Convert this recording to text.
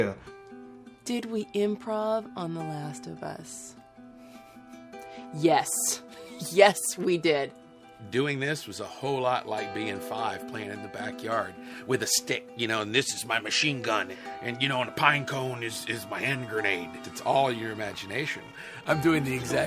Did we improv on The Last of Us? Yes. Yes, we did doing this was a whole lot like being five playing in the backyard with a stick, you know, and this is my machine gun, and you know, and a pine cone is, is my hand grenade. It's all your imagination. I'm doing the exact